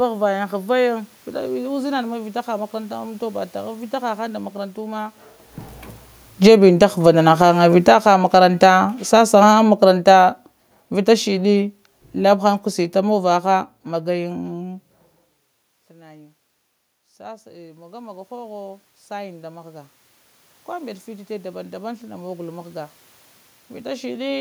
havahavanyang, havayang vita uzinayan da ma vita haha makaranta avita ha makarantu ma jeɓɓiyan da havaha ndahanga vita aha makaranta sasahanga an makaranta lattahana kushita muvaha maggayan thanayan sasayan, magana ga hohowo sayang da mahga koh mɓette fitti ɓai ɗaɓɓan ɗaɓɓan thana moggowolo mahga vita shiddi